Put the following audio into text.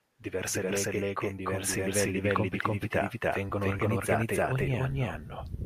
Diverse leghe con diversi livelli di competitività vengono organizzate ogni anno.